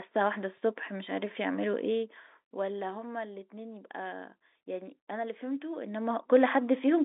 الساعة واحدة الصبح مش عارف يعملوا ايه ولا هما الاتنين يبقى يعني أنا اللي فهمته إن هما كل حد فيهم